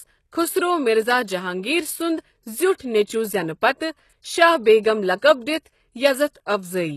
خٗسرو مِرزا جہانگیر سنٛد زیٹھ نیٚچو زینہِ پتہٕ شاہ بیگم لقب دِتھ یزتھ افضٲیی۔